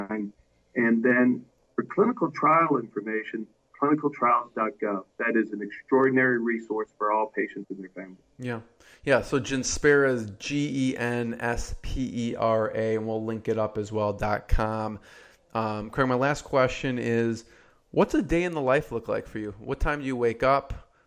time. And then for clinical trial information, clinicaltrials.gov. That is an extraordinary resource for all patients and their families. Yeah. Yeah. So Genspera is G E N S P E R A, and we'll link it up as well, dot com. Um, Craig, my last question is What's a day in the life look like for you? What time do you wake up?